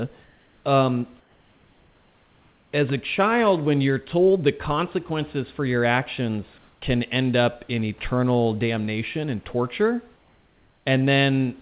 um as a child when you're told the consequences for your actions can end up in eternal damnation and torture and then